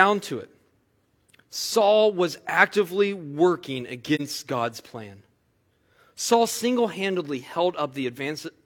down to it, Saul was actively working against God's plan. Saul single handedly held up the advance,